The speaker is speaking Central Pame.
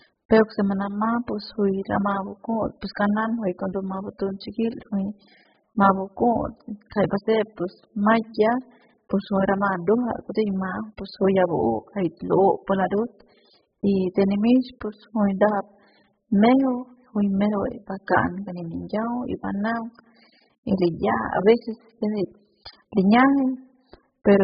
peuk se manama pus juy rama buku'uts pus kanan juy cuando ma butun xikil juy ma buku'uts kjay basep maik ya pus juy rama nduaja kutsiñma pus juy ya bu'u jay l'u pu larut y de nimix pus juy ndajap mejeu juy mejeu bakan kani niyau y banaung y liya a veces kiajay liñajay pero